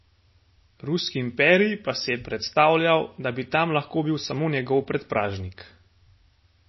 Ruski imperij pa si je predstavljal, da bi tam lahko bil samo njegov predpražnik!